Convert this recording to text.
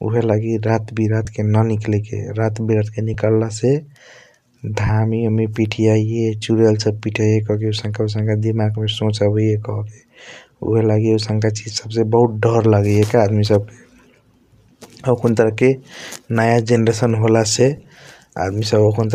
ऊहएलगी रात बिरत के न निकले के रात बिरत के निकाला से धामी ओमी पीठियाईया चुड़ेल पीठियाईया आउसाँका आउंसका दिमाग मे सोच आबाइया । कहके ऊहएलगी आउसनका आउसनका चीज सब से बहुत दर लगिएय का आदमी सब के आखुनतार के नया जनरेशन होला से आदमी सब आखुनतार